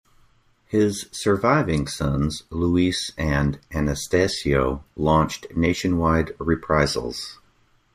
His surviving sons Luis and Anastasio launched nationwide reprisals.